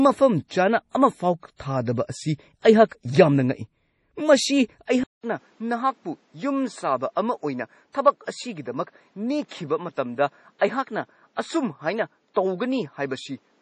ꯃꯐꯝ ꯆꯥꯅ ꯑꯃꯐꯥꯎ ꯊꯥꯗꯕ ꯑꯁꯤ ꯑꯩꯍꯥꯛ ꯌꯥꯝꯅ ꯉꯛꯏ ! ꯃꯁꯤ ꯑꯩꯍꯥꯛꯅ ꯅꯍꯥꯛꯄꯨ ꯌꯨꯝꯁꯥꯕ ꯑꯃ ꯑꯣꯏꯅ ꯊꯕꯛ ꯑꯁꯤꯒꯤꯗꯃꯛ ꯅꯦꯛꯈꯤꯕ ꯃꯇꯝꯗ ꯑꯩꯍꯥꯛꯅ ꯑꯁꯨꯝꯍꯥꯏꯅ ꯇꯧꯒꯅꯤ ꯍꯥꯏꯕꯁꯤ